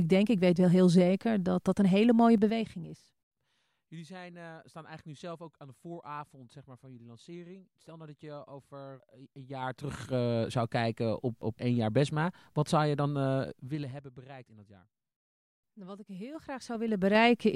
ik denk, ik weet wel heel zeker dat dat een hele mooie beweging is. Jullie zijn, eh, staan eigenlijk nu zelf ook aan de vooravond zeg maar, van jullie lancering. Stel nou dat je over een jaar terug zou kijken op, op één jaar Besma. Wat zou je dan willen hebben bereikt in dat jaar? Nou, wat ik heel graag zou willen bereiken